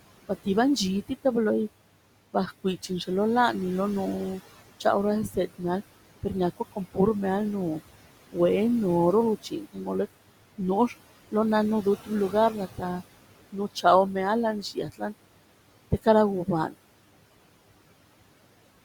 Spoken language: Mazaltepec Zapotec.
bati ban lli tit bto bloi bar kwichi lo naꞌ lo no chawra set naw per ni ko kon pur meal no wen nor chi kan gorlə nox lo na lo dutu lugar data no chao meala chiatla tekara gwan